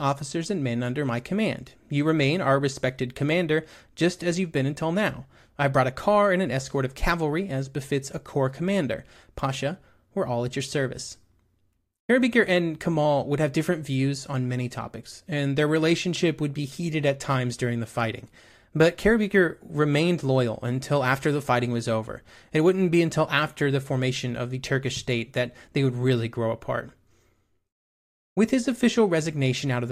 officers and men under my command. You remain our respected commander, just as you've been until now. I have brought a car and an escort of cavalry, as befits a corps commander. Pasha, we're all at your service. Karabekir and Kemal would have different views on many topics, and their relationship would be heated at times during the fighting. But Karabekir remained loyal until after the fighting was over. It wouldn't be until after the formation of the Turkish state that they would really grow apart. With his official resignation out of